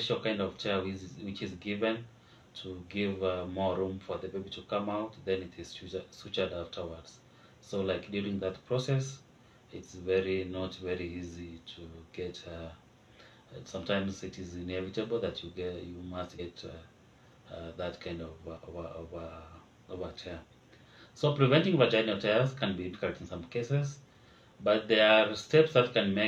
kind of tear which is, which is given to give uh, more room for the baby to come out then it is sutured afterwards so like during that process it's very not very easy to get uh, uh sometimes it is inevitable that you get you must get uh, that kind of uh, of, of, of, tear so preventing vaginal tears can be difficult in some cases, but there are steps that can